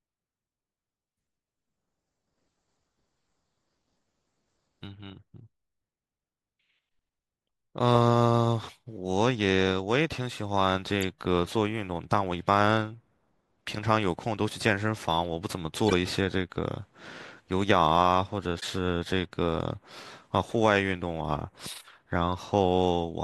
嗯哼，呃，我也我也挺喜欢这个做运动，但我一般平常有空都去健身房，我不怎么做一些这个有氧啊，或者是这个啊户外运动啊。然后我